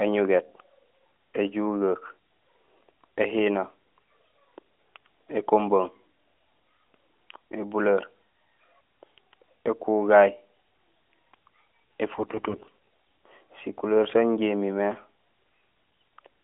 éjugeek, éhina, ébuleer, ékumbung, éfututuut, ékugay; sikuleer san injé imimé